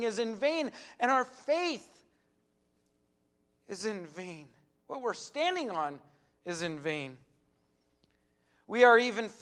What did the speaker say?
is in vain and our faith is in vain. What we're standing on is in vain. We are even